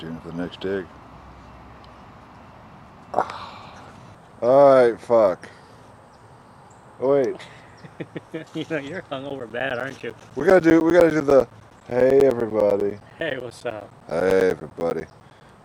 tuned for the next dig. Alright, fuck. Oh, wait. you know, you're hungover bad, aren't you? We gotta do, we gotta do the, hey everybody. Hey, what's up? Hey everybody.